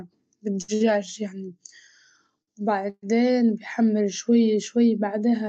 بالدجاج يعني، وبعدين بحمر شوية شوية بعدها